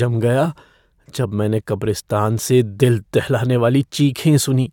जम गया जब मैंने कब्रिस्तान से दिल दहलाने वाली चीखें सुनीं।